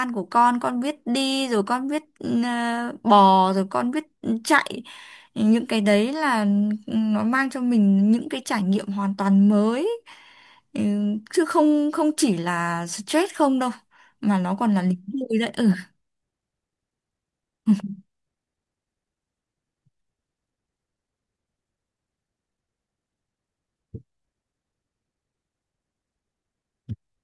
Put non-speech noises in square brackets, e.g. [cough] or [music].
của con con biết đi rồi con biết ừ, bò rồi con biết chạy những cái đấy là nó mang cho mình những cái trải nghiệm hoàn toàn mới Ừ, chứ không không chỉ là stress không đâu mà nó còn là niềm vui đấy ừ [laughs]